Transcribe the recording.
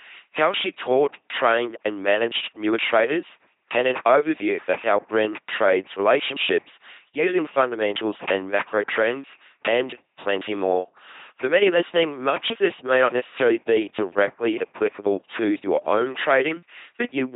how she taught, trained, and managed newer traders, and an overview for how Bryn trades relationships using fundamentals and macro trends, and plenty more. For many listening, much of this may not necessarily be directly applicable to your own trading, but you